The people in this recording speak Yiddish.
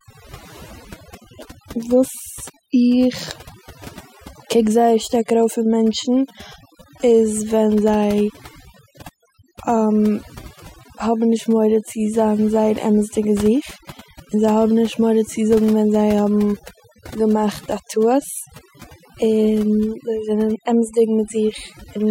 וואס איך קוק זייער שטארק ארויף אויף מענטשן איז ווען זיי האבן נישט מורא צו זיין זייער אמת'דיג אין זיך און זיי האבן נישט מורא צו זאגן ווען זיי האבן געמאכט א טעות, און זיי זענען אמת'דיג מיט זיך און